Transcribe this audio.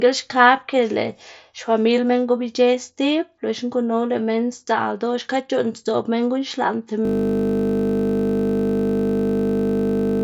gilxkab ke lëꞌ xfamil minn gobic̲h̲ë stib loxna gunu lëꞌ minn sdzaꞌl ldoꞌ xka c̲h̲uꞌnn sdzoꞌb minn guꞌn xlaꞌnda